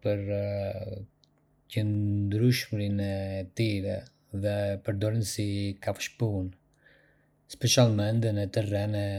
për qëndrueshmërinë e tyre dhe përdoren si kafshë pune, specialmente në terrene